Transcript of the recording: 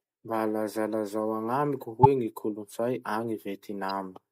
Mba lazalazao agnamiko hoe ny kolotsay agny Vietnam?